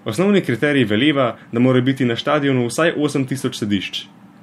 Osnovni kriterij veleva, da mora biti na štadionu vsaj osem tisoč sedišč.